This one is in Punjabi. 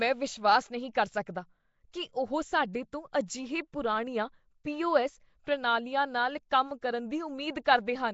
ਮੈਂ ਵਿਸ਼ਵਾਸ ਨਹੀਂ ਕਰ ਸਕਦਾ ਕੀ ਉਹ ਸਾਡੇ ਤੋਂ ਅਜਿਹੇ ਪੁਰਾਣੀਆਂ ਪੀ.ਓ.ਐੱਸ. ਪ੍ਰਣਾਲੀਆਂ ਨਾਲ ਕੰਮ ਕਰਨ ਦੀ ਉਮੀਦ ਕਰਦੇ ਹਨ।